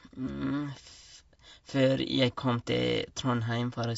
f Før jeg kom til Trondheim for å